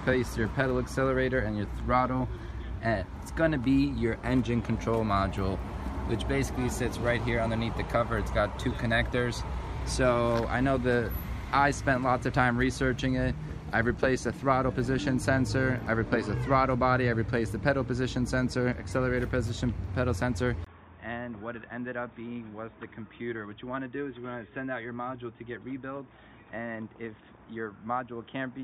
replace your pedal accelerator and your throttle and it's gonna be your engine control module which basically sits right here underneath the cover it's got two connectors so I know that I spent lots of time researching it I've replaced a throttle position sensor, I've replaced a throttle body, I've replaced the pedal position sensor, accelerator position pedal sensor, and what it ended up being was the computer. What you wanna do is you wanna send out your module to get rebuilt, and if your module can't be